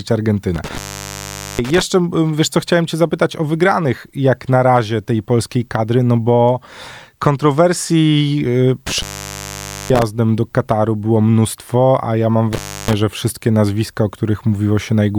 Argentynę. jeszcze, y, wiesz co, chciałem cię zapytać o wygranych, jak na razie tej polskiej kadry, no bo Kontrowersji y, wyjazdem do Kataru było mnóstwo, a ja mam że wszystkie nazwiska, o których mówiło się